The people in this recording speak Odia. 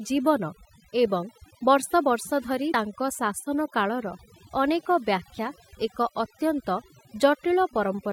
ଜୀବନ ଏବଂ ବର୍ଷ ବର୍ଷ ଧରି ତାଙ୍କ ଶାସନ କାଳର ଅନେକ ବ୍ୟାଖ୍ୟା ଏକ ଅତ୍ୟନ୍ତ ଜଟିଳ ପରମ୍ପରାକୁ